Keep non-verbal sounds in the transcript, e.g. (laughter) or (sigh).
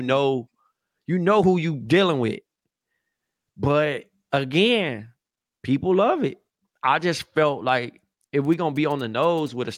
(laughs) know. You know who you dealing with. But again, people love it. I just felt like if we're gonna be on the nose with a